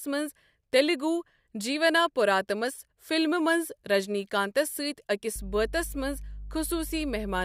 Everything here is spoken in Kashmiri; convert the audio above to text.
منٛز تیلگو جیٖونا پوراتمس فلمہ منٛز رجنی کانتس سۭتۍ أکِس بٲتس منٛز خصوصی مہمانہ